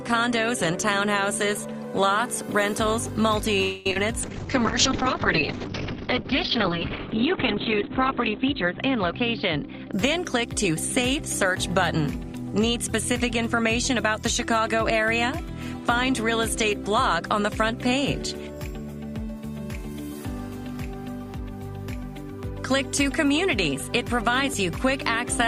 condos and townhouses, lots, rentals, multi units, commercial properties. Additionally, you can choose property features and location, then click to Save Search button. Need specific information about the Chicago area? Find Real Estate Blog on the front page. click to Communities. It provides you quick access